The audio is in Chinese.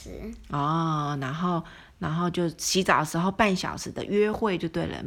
哦，然后然后就洗澡的时候半小时的约会就对了，